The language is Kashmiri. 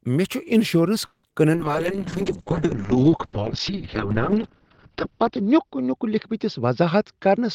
مےٚ چھ انشورنس کٕنن والٮ۪ن ہٕنٛدۍ گۄڈٕ لوٗکھ پالیسیہٕ ہیٛوناوٕنہٕ تہٕ پتہٕ نِیُک نِیُک لیكھمتِس وضاحت کرنہٕ